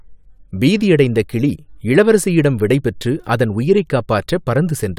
பீதியடைந்த கிளி இளவரசியிடம் விடைபெற்று அதன் உயிரைக் காப்பாற்ற பறந்து சென்றது.